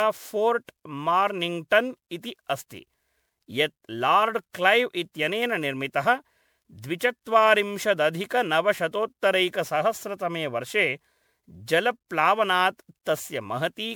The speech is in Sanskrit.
फ़ोर्ट् मार्निङ्गटन् इति अस्ति, यत् लार्ड् क्लैव् इत्यनेन निर्मितः; द्विचत्वारिंशदधिकनवशतोत्तरैकसहस्रतमे वर्षे जलप्लावनात् तस्य महती